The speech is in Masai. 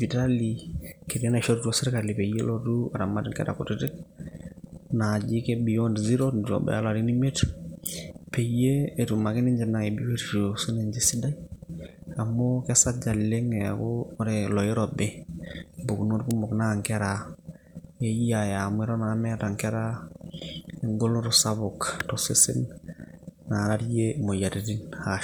sipitali, kiti naishorutua sirkali peyie elotu aramat inkera kutitik, naaji ke beyond zero ,nitu ebaya larin imiet, peyie etum ake ninche nai biotisho sininche sidai. Amu kesaj oleng' eeku ore loirobi, mpukunot kumok na nkera eyiaya amu eton naa meeta nkera egoloto sapuk tosesen nararie imoyiaritin ashu